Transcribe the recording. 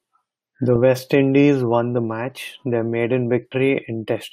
The West Indies won the match, their maiden victory in Test